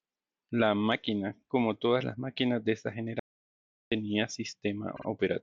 La máquina, como todas las máquinas de esa generación, tenía sistema operativo.